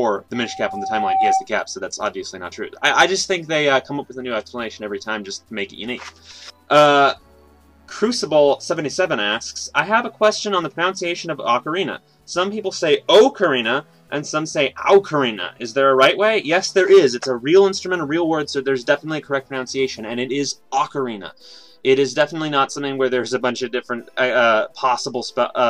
the Minish Cap on the timeline, he has the cap, so that's obviously not true. I, I just think they uh, come up with a new explanation every time just to make it unique. Uh, Crucible77 asks, I have a question on the pronunciation of ocarina. Some people say ocarina, and some say ocarina. Is there a right way? Yes, there is. It's a real instrument, a real word, so there's definitely a correct pronunciation, and it is ocarina. It is definitely not something where there's a bunch of different uh, uh possible uh,